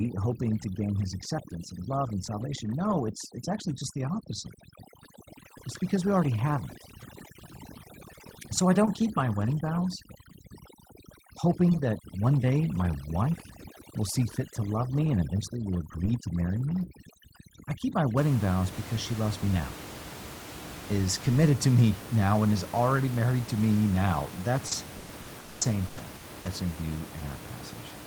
hoping to gain his acceptance and love and salvation. No, it's, it's actually just the opposite. It's because we already have it. So I don't keep my wedding vows, hoping that one day my wife will see fit to love me and eventually will agree to marry me. I keep my wedding vows because she loves me now, is committed to me now, and is already married to me now. That's same thing that's in view in our passage.